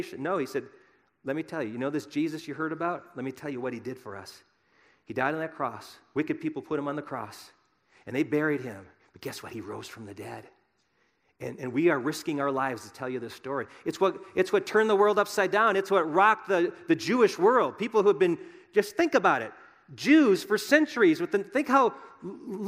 No, he said, let me tell you, you know this Jesus you heard about? Let me tell you what he did for us. He died on that cross. Wicked people put him on the cross and they buried him. But guess what? He rose from the dead. And, and we are risking our lives to tell you this story. It's what, it's what turned the world upside down. It's what rocked the, the Jewish world. People who have been, just think about it, Jews for centuries. Within, think how loyal